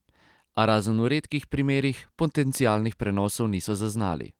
A razen v redkih primerih potencialnih prenosov niso zaznali.